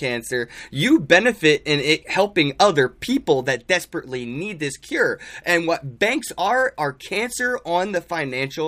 cancer, you benefit in it helping other people that desperately need this cure. And what banks are are cancer on the financial